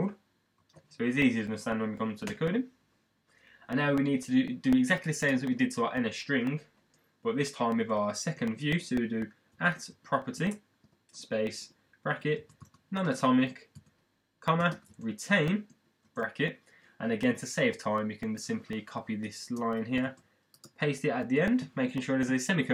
so it's easy to understand when we come to the coding. And now we need to do, do exactly the same as what we did to our NS string, but this time with our second view, so we do at property space bracket non-atomic comma retain bracket and again to save time you can simply copy this line here paste it at the end making sure there's a semicolon